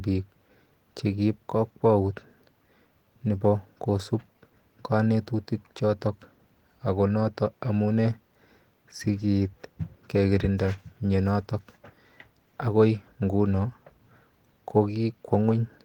biik chekiip kakwaut nepo kosup kanetutik chotok akonotok amune sikiit kekirinda mionotok akoi nguno ko kikwo ng'weny